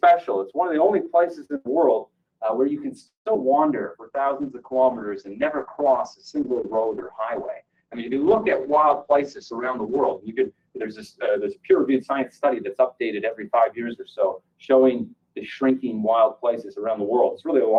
special. It's one of the only places in the world uh, where you can still wander for thousands of kilometers and never cross a single road or highway. I mean, if you look at wild places around the world, you could there's this uh, there's a peer-reviewed science study that's updated every five years or so showing the shrinking wild places around the world. It's really